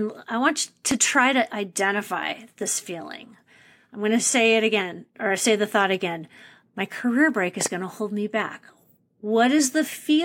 And I want you to try to identify this feeling. I'm going to say it again, or say the thought again. My career break is going to hold me back. What is the feeling